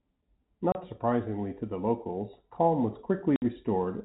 Not surprisingly to the locals, calm was quickly restored